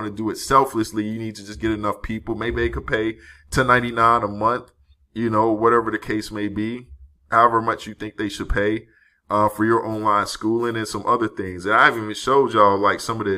to do it selflessly. You need to just get enough people. Maybe they could pay 10.99 a month you know, whatever the case may be, however much you think they should pay uh, for your online schooling and some other things. And I've even showed y'all like some of the